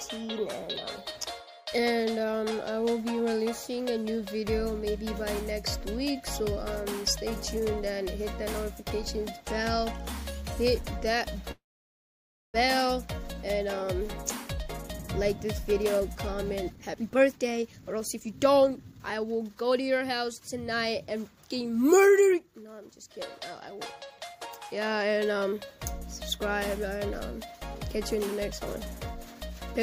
13, and um, and um, I will be releasing a new video maybe by next week. So um, stay tuned and hit that notifications bell, hit that bell, and um, like this video, comment happy birthday, or else if you don't I will go to your house tonight and get murdered. No, I'm just kidding. No, I will. Yeah, and um, subscribe and um, catch you in the next one.